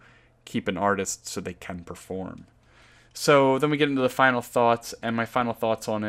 keep an artist so they can perform. So then we get into the final thoughts, and my final thoughts on